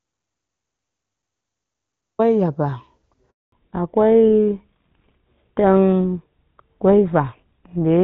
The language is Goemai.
akwei yaba, akwei teng gwaiva nɗeɗi,